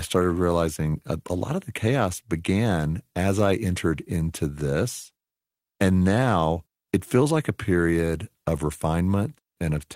started realizing a, a, lot of the chaos began as I entered into this. And now it feels like a period of refinement and of